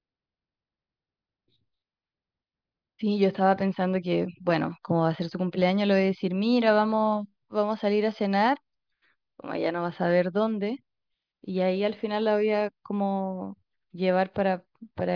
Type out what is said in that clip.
Sí, yo estaba pensando que, bueno, como va a ser su cumpleaños, le voy a decir, mira, vamos, vamos a salir a cenar, como ella no va a saber dónde, y ahí al final la voy a como llevar para, para